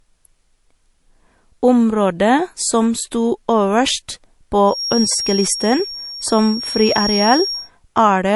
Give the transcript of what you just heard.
Området som sto øverst på ønskelisten som friareal, er